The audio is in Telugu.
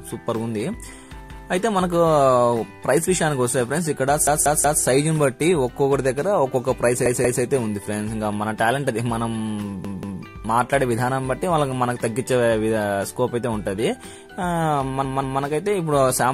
సూపర్ ఉంది అయితే మనకు ప్రైస్ విషయానికి వస్తే ఫ్రెండ్స్ ఇక్కడ సైజుని బట్టి ఒక్కొక్కటి దగ్గర ఒక్కొక్క ప్రైస్ అయితే ఉంది ఫ్రెండ్స్ ఇంకా మన టాలెంట్ అది మనం మాట్లాడే విధానం బట్టి వాళ్ళకి మనకు తగ్గించే స్కోప్ అయితే ఉంటుంది మనకైతే ఇప్పుడు